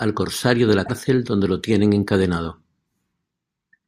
al corsario de la cárcel donde lo tienen encadenado.